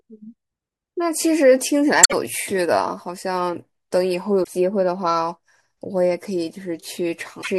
那其实听起来有趣的，好像等以后有机会的话，我也可以就是去尝试